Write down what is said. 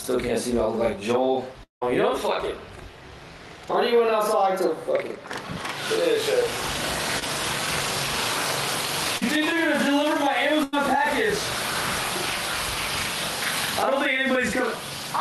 still can't see if I look like Joel. you know what? Fuck it. I already went outside to fuck it. Look at this shit. You think they're gonna deliver my Amazon package? I don't think anybody's coming.